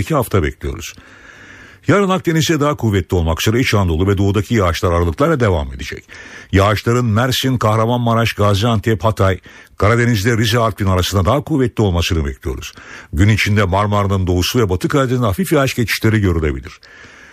hafta bekliyoruz. Yarın Akdeniz'e daha kuvvetli olmak üzere İç Anadolu ve doğudaki yağışlar aralıklarla devam edecek. Yağışların Mersin, Kahramanmaraş, Gaziantep, Hatay, Karadeniz'de Rize Artvin arasında daha kuvvetli olmasını bekliyoruz. Gün içinde Marmara'nın doğusu ve Batı Karadeniz'in hafif yağış geçişleri görülebilir.